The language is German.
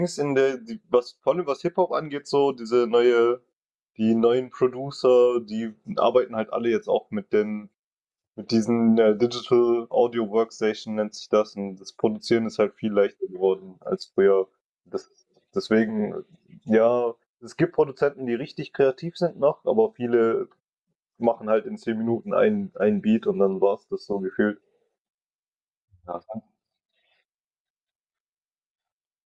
ist in der, die, was vor allem was Hip-Hop angeht, so diese neue, die neuen Producer, die arbeiten halt alle jetzt auch mit den, mit diesen äh, Digital Audio Workstation nennt sich das und das Produzieren ist halt viel leichter geworden als früher. Das, deswegen, ja, es gibt Produzenten, die richtig kreativ sind noch, aber viele machen halt in zehn Minuten einen, einen Beat und dann war's das so gefühlt. Ja,